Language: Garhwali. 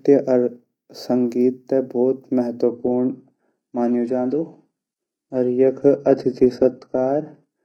अर सनगीत ते भोत महत्वपूर्ण मान्यो जांदू अर यख अथिति सत्कारफ